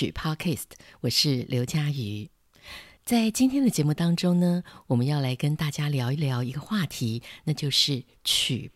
Podcast。我是刘佳瑜。在今天的节目当中呢，我们要来跟大家聊一聊一个话题，那就是曲